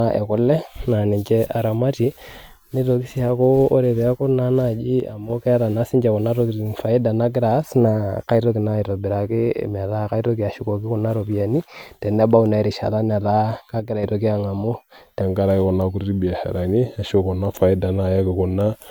ekule naa niche aramatie nitoki sii aku keeta kuna tokitin faida nagira aas naitoki sii aas aitobiraki meeta kagira aitoki ang'amu tengaraki kuna kutiti faidani naa kepuku